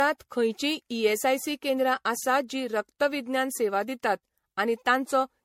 खंयचींय ईएसआयसी केंद्रां आसा जीं रक्तविज्ञान सेवा दितात आनी तांचो